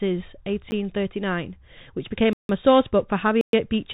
Witnesses, 1839, which became a source book for Harriet Beecher